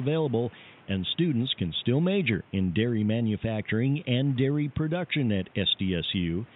available and students can still major in dairy manufacturing and dairy production at SDSU.